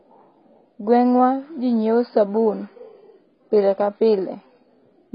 Gweng'wa ji ng'iewe sabun pile kapile